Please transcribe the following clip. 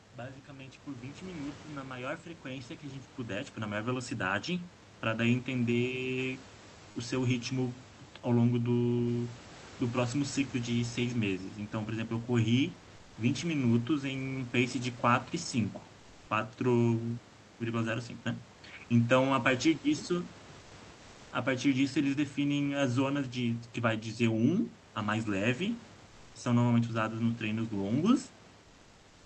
basicamente por 20 minutos na maior frequência que a gente puder, tipo, na maior velocidade, para daí entender o seu ritmo ao longo do, do próximo ciclo de seis meses. Então, por exemplo, eu corri 20 minutos em um pace de 4 e cinco, quatro vírgula zero cinco, né? Então, a partir disso, a partir disso eles definem as zonas de que vai de z um a mais leve, que são normalmente usadas nos treinos longos,